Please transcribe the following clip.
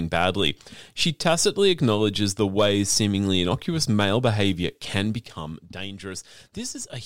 badly, she tacitly acknowledges the ways seemingly innocuous male behavior can become dangerous. This is a